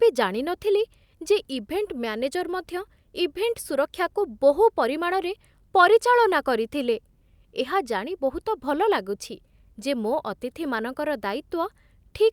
ଜାଣିନଥିଲି ଯେ event manager ମଧ୍ୟ ଇଭେଣ୍ଟ୍ ସୁରକ୍ଷାକୁ ବହୁ ପରିମାଣରେ ପରିଚାଳନା କରିଥିଲେ! ଏହା ଜାଣି ବହୁତ ଭଲ ଲାଗୁଛି ଯେ ମୋ ଅତିଥିମାନଙ୍କର ଦାୟିତ୍ୱ ଠିକ୍